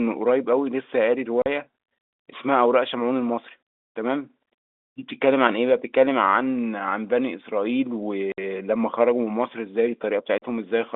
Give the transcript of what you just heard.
من قريب أوي لسه قاري رواية اسمها أوراق شمعون المصري تمام دي بتتكلم عن إيه بقى بتتكلم عن عن بني إسرائيل ولما خرجوا من مصر إزاي الطريقة بتاعتهم إزاي